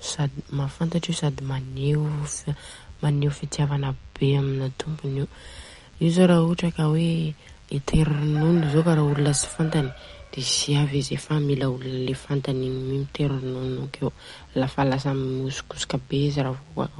sady maneho fitiavana be amin'ny tompony io. Io zô raha ohatra ka hoe hitery ronono zô ka raha olona tsy fantany dia tsy avy izy fa mila olona le fantany iny mi mitery ronono akeo, fa lasa miosokosaka be izy raha vô